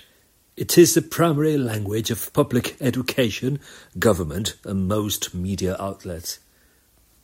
It is the primary language of public education, government and most media outlets.